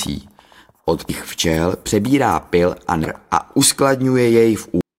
Od včel přebírá pil a nektar a uskladňuje jej v úlu.